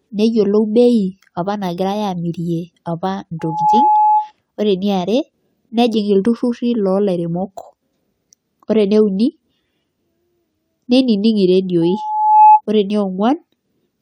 neyiolou, bei apa nagirae aamirie ntokitin, ore eniare, nejing, iltururi loolaieemok. ore ene uni, neinining iredioi. ore enionguan,